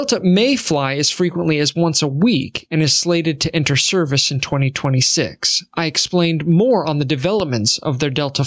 Delta may fly as frequently as once a week and is slated to enter service in 2026. I explained more on the developments of their Delta